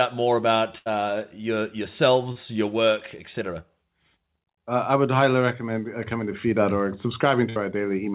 out more about uh, your yourselves, your work, etc. Uh, I would highly recommend uh, coming to fee.org, subscribing to our daily